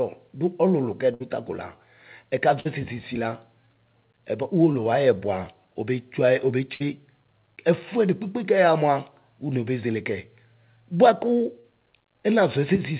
du ɔlulu kɛduta kola ɛkaʒɔɛsɛ sisi la, ɛbɔ uwolowu ayɛ ɛbua obe tsuaɛ obetsue. Ɛfuɛdikpekpe kɛɣa mua, une obeʒelekɛ. Buaku ɛma ʒɔɛsɛ